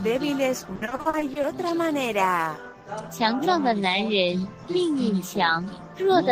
débiles, no hay otra manera. 强壮的男人命运强，弱的